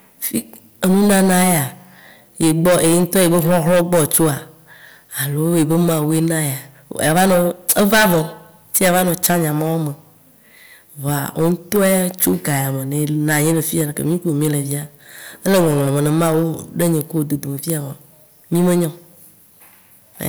enunana yea, ye ŋtɔ ye be hɔhlɔ̃ gbɔ tsoa, alo ye be Mawu ye na yia? Yava nɔ eva vɔ ce ava nɔ tsa nya mawo me, vɔa wò ŋtɔ ya tso ga ya me ne ena nyi ɖe fiya via, ke mì ku wo mì le fia, ele ŋɔŋlɔ me ne Mawu le nye ku wo be dodo me fiya vɔ mì me nya o.